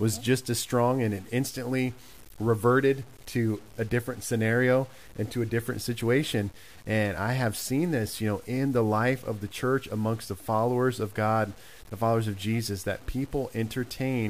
was just as strong and it instantly reverted to a different scenario and to a different situation and i have seen this you know in the life of the church amongst the followers of god the followers of jesus that people entertain